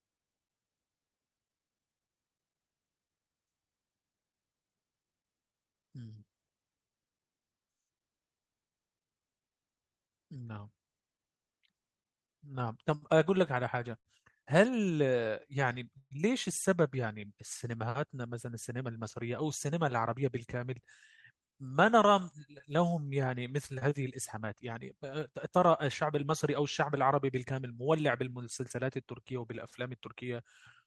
مم. نعم نعم طب أقول لك على حاجة هل آه، يعني ليش السبب يعني سينماهاتنا مثلا السينما المصرية أو السينما العربية بالكامل ما نرى لهم يعني مثل هذه الإسهامات يعني ترى الشعب المصري أو الشعب العربي بالكامل مولع بالمسلسلات التركية وبالأفلام التركية